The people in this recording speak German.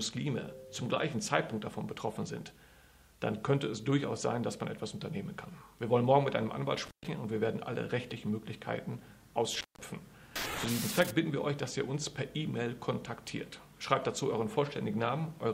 Muslime zum gleichen Zeitpunkt davon betroffen sind, dann könnte es durchaus sein, dass man etwas unternehmen kann. Wir wollen morgen mit einem Anwalt sprechen und wir werden alle rechtlichen Möglichkeiten ausschöpfen. Zu diesem Zweck bitten wir euch, dass ihr uns per E-Mail kontaktiert. Schreibt dazu euren vollständigen Namen, eure